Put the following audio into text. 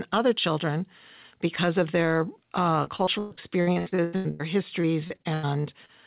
other children because of their uh, cultural experiences and their histories and